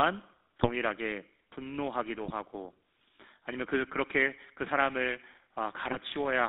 동일하게 분노하기도 하고 아니면 그, 그렇게 그 사람을 아, 갈아치워야